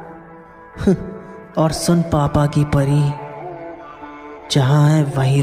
कर और सुन पापा की परी जहाँ है वहीं